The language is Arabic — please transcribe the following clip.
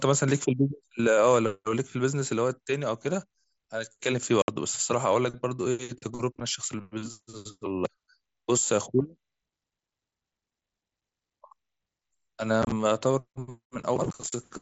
مثلا ليك في البيزنس اه لو ليك في البيزنس اللي هو التاني او كده هنتكلم فيه برضه بس الصراحه اقول لك برضه ايه تجربتنا الشخصيه في البيزنس والله بص يا اخويا انا م- اعتبر من اول قصه